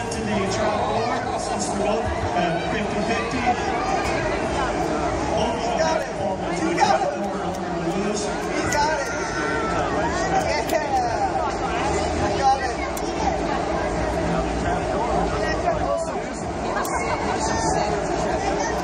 into the trap door, since they're both 50-50, uh,